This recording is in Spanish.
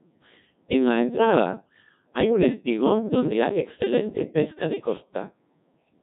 En la entrada hay un espigón donde hay excelente pesca de costa.